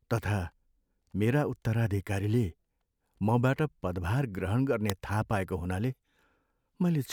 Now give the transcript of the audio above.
तथा मेरा उत्तराधिकारीले मबाट पदभार ग्रहण गर्ने थाहा पाएको हुनाले मैले